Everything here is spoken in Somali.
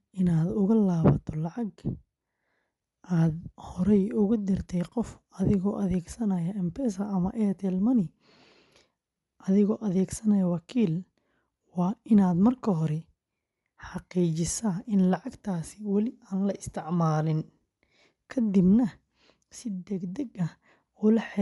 inaad uga laabato lacag aad horey ugu dirtay qof adigoo adeegsanaya M-Pesa and Airtel Money adigoo adeegsanaya wakiil, waa inaad marka hore xaqiijisaa in lacagtaasi wali aan la isticmaalin, kadibna si degdeg ah ula